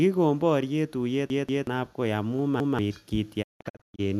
Kikon boryet tuiyetab ainabkoi amu mabit ketyakta tienik